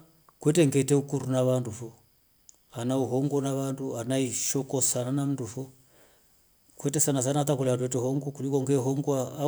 kwete ngete ukora na wandu fo hana uongo wandu hana ishokoshana na wandu foo kwete sanasana kuliko ngetehongwa na wandu au